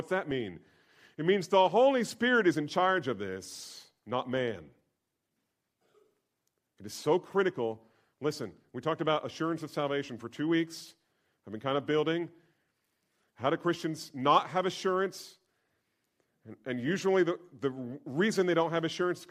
that mean? It means the Holy Spirit is in charge of this, not man. It is so critical Listen, we talked about assurance of salvation for two weeks. I've been kind of building. How do Christians not have assurance? And, and usually, the, the reason they don't have assurance is